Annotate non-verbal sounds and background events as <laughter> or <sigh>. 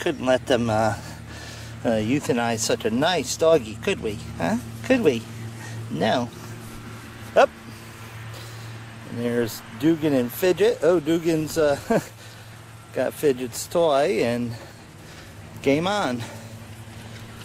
couldn't let them uh, uh, euthanize such a nice doggy, could we? Huh? Could we? No. Up. And there's Dugan and Fidget. Oh, Dugan's uh, <laughs> got Fidget's toy, and game on.